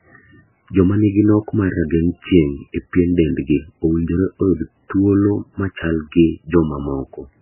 Joma nigi nok mar rangeng' chieng' e pien dendgi owinjore oyud oyud thulo mocha gi joma moko.